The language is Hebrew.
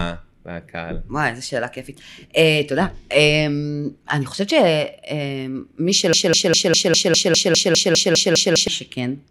לקהל? וואי, איזה שאלה כיפית. תודה. אני חושבת שמי שלא שכן,